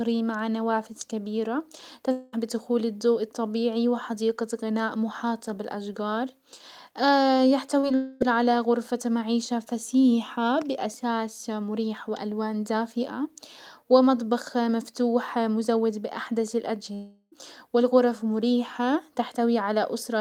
مع نوافذ كبيرة تسمح بدخول الضوء الطبيعي، وحديقة غناء محاطة بالاشجار. يحتوي المنزل على غرفة معيشة فسيحة باساس مريح والوان دافئة ومطبخ مفتوح مزود باحدس الاجهزة والغرف مريحة تحتوي على اسرة